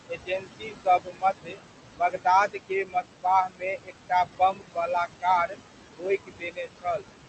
एजेंसीसब मध्य बगदाद के मस्बाह मे एकटा बम वला कार रोकि देने छल।